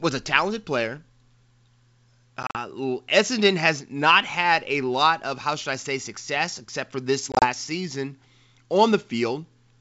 was a talented player. Uh, Essendon has not had a lot of, how should I say, success, except for this last season on the field